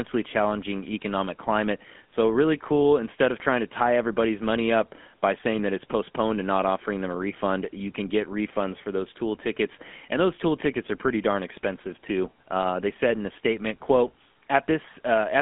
challenging economic climate. So really cool. Instead of trying to tie everybody's money up by saying that it's postponed and not offering them a refund, you can get refunds for those Tool tickets, and those Tool tickets tickets are pretty darn expensive too. Uh, they said in a statement, "quote at this uh, at